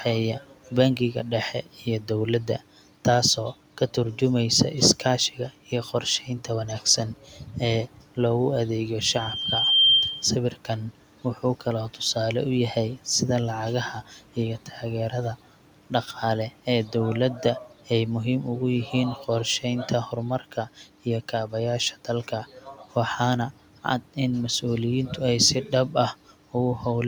dhexeeya bangiga dhexe iyo dowladda, taasoo ka tarjumeysa iskaashiga iyo qorsheynta wanaagsan ee loogu adeegayo shacabka. Sawirkan wuxuu kaloo tusaale u yahay sida lacagaha iyo taageerada dhaqaale ee dowladda ay muhiim ugu yihiin qorsheynta horumarka iyo kaabayaasha dalka, waxaana cad in mas'uuliyiintu ay si dhab ah ugu hawlan